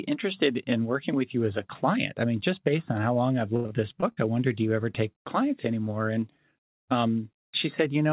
interested in working with you as a client. I mean, just based on how long I've loved this book, I wonder, do you ever take clients anymore? And um, she said, You